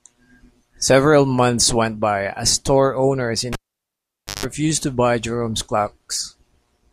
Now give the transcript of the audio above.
Several months went by, as store owners in refused to buy Jerome's clocks.